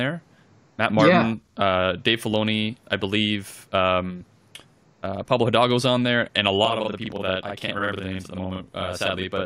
there. Matt Martin, yeah. uh, Dave Filoni, I believe. Um, uh, Pablo Hidalgo's on there, and a lot of other people that I can't remember the names at the moment, uh, sadly. But